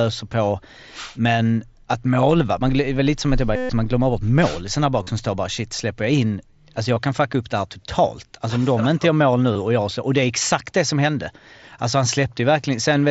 öser på. Men att målvakt, man, det är lite som att jag bara, det, man glömmer bort målisen där bak som står bara shit släpper jag in Alltså jag kan fucka upp det här totalt. Alltså om de inte gör mål nu och jag Och det är exakt det som hände. Alltså han släppte ju verkligen. Sen